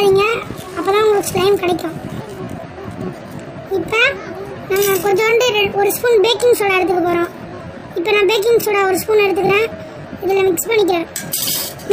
நிறுத்தாதீங்க அப்போ தான் உங்களுக்கு ஸ்லைம் கிடைக்கும் இப்போ நாங்கள் கொஞ்சோண்டு ஒரு ஸ்பூன் பேக்கிங் சோடா எடுத்துக்க போகிறோம் இப்போ நான் பேக்கிங் சோடா ஒரு ஸ்பூன் எடுத்துக்கிறேன் இதில் மிக்ஸ் பண்ணிக்கிறேன்